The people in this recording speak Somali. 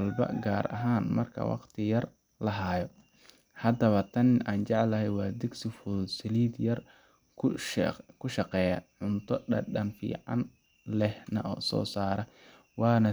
walbo gaar ahan marka wagti yar lahayo, in aan jeclahay digsi fudud salit yar kushageya cunto dadan fican leh na sosara wana